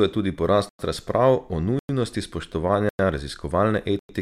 tudi porast razprav o nujnosti spoštovanja raziskovalne